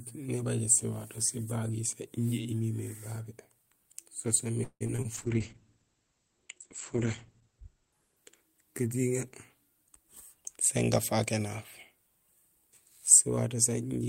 nébajé siwato sibagir san injé imimé babé; so soomé nang furi, furé, gatiŋee sin gafaak énaaf. Siwato sé injé